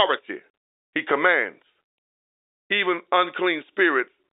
authority he commands even unclean spirits,